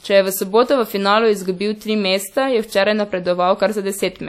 Če je v soboto v finalu izgubil tri mesta, je včeraj napredoval kar za deset